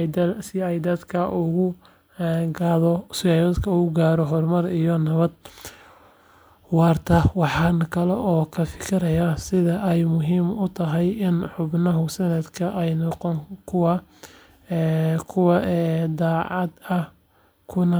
si dalka uu u gaadho horumar iyo nabad waarta waxaan kaloo ka fikiraa sida ay muhiim u tahay in xubnaha senetka ay noqdaan kuwo daacad ah kuna